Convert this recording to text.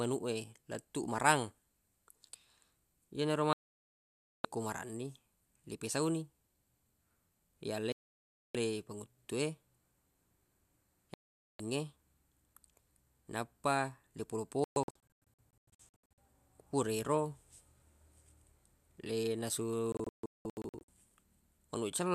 manuq e lettuq marang yenaro ko maranni le pesau ni yalleni pole panguttu e oringnge nappa le polo-polo pura ero nasu manuq cellaq